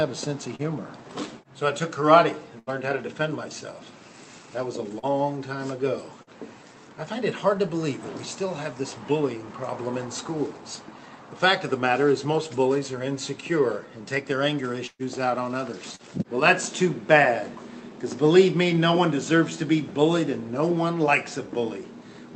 a sense of humor. So I took karate and learned how to defend myself. That was a long time ago. I find it hard to believe that we still have this bullying problem in schools. The fact of the matter is, most bullies are insecure and take their anger issues out on others. Well, that's too bad. Because believe me, no one deserves to be bullied and no one likes a bully.